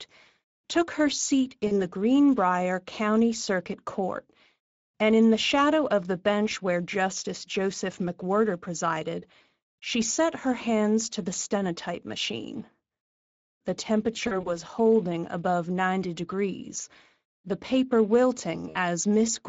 took her seat in the Greenbrier County Circuit Court, and in the shadow of the bench where Justice Joseph McWhorter presided, she set her hands to the stenotype machine. The temperature was holding above 90 degrees, the paper wilting as Miss